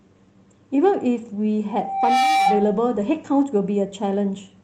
even if we had funding available the headcount will be a challenge